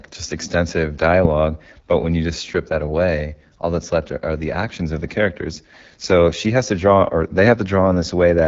just extensive dialogue but when you just strip that away all that's left are, are the actions of the characters so she has to draw or they have to draw in this way that